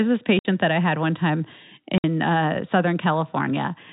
is this patient that I had one time in uh, Southern California.